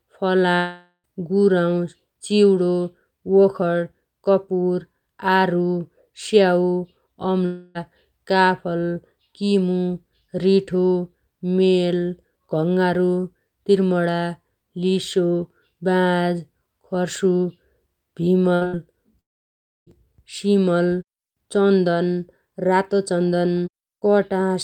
फलाट, गुराउस, चिउणो, ओखण, कपुर, आरु, स्याउ, अम्ला, काफल, किमु, रिठो, मेल, घंगारु, त्रिमणा, लिसो, बाज, खर्सु, भिमल, सिमल, चन्दन, रातो चन्दन, कटास,